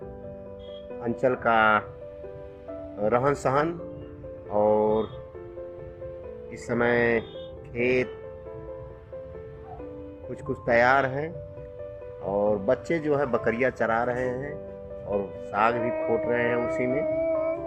अंचल का रहन सहन और इस समय खेत कुछ कुछ तैयार हैं और बच्चे जो है बकरियां चरा रहे हैं और साग भी खोट रहे हैं उसी में